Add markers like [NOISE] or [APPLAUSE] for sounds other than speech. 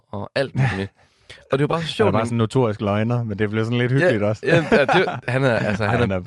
og alt muligt. [LAUGHS] Og det var bare sjovt. Han var sådan en notorisk løgner, men det blev sådan lidt hyggeligt ja, også. ja, ja, det, han er, [LAUGHS] altså, Ej, han, er, han er